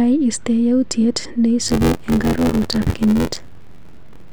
istee yautyet neisupi eng arorutab kenyit.